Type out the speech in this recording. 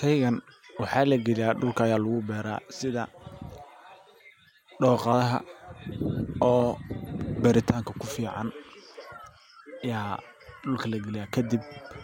Shaygan waxaa lagaliya dhulka aya lagu beera sida dooqadaha oo beeritanka ku fican ya dhulka lagaliya kadib